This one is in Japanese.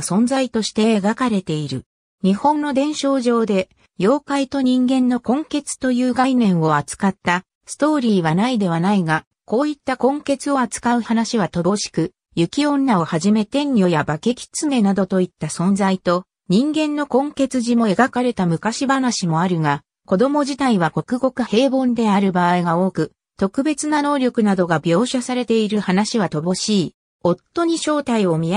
存在として描かれている。日本の伝承上で、妖怪と人間の根血という概念を扱ったストーリーはないではないが、こういった根血を扱う話は乏しく、雪女をはじめ天女や化け狐などといった存在と、人間の根血時も描かれた昔話もあるが、子供自体は刻々平凡である場合が多く、特別な能力などが描写されている話は乏しい。夫に正体を見